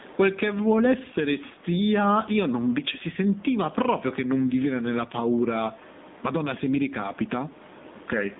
quel che vuole essere sia, io non vi, cioè, si sentiva proprio che non viveva nella paura, madonna se mi ricapita, ok?